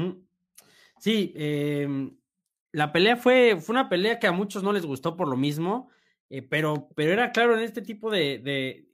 Sí, eh, la pelea fue, fue una pelea que a muchos no les gustó por lo mismo, eh, pero, pero era claro en este tipo de,